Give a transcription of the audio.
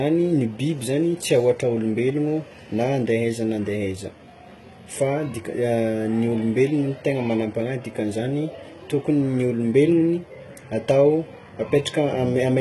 ny biby zany tsy ahoatra olombelogno na ande aiza na ande aiza fa dika- ny olombelogno tegna magnam-panahy dikan'izany tokony ny olombelogny atao apetraka